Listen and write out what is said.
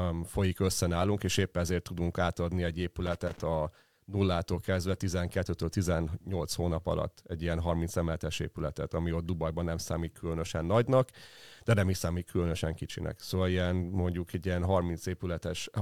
um, folyik össze nálunk, és épp ezért tudunk átadni egy épületet a nullától kezdve 12-től 18 hónap alatt egy ilyen 30 emeletes épületet, ami ott Dubajban nem számít különösen nagynak, de nem is számít különösen kicsinek. Szóval ilyen mondjuk egy ilyen 30 épületes,